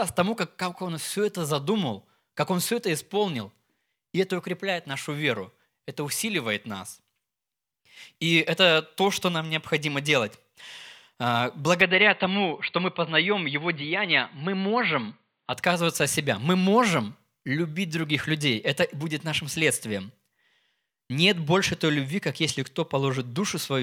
раз тому, как, как Он все это задумал, как Он все это исполнил. И это укрепляет нашу веру, это усиливает нас. И это то, что нам необходимо делать. А, благодаря тому, что мы познаем Его деяния, мы можем отказываться от себя, мы можем любить других людей. Это будет нашим следствием. Нет больше той любви, как если кто положит душу свою